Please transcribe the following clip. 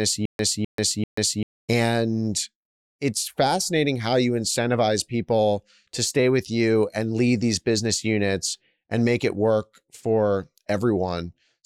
and it's fascinating how you incentivize people to stay with you and lead these business units and make it work for everyone.